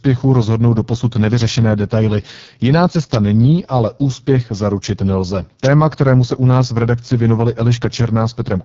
úspěchu rozhodnou doposud nevyřešené detaily. Jiná cesta není, ale úspěch zaručit nelze. Téma, kterému se u nás v redakci věnovali Eliška Černá s Petrem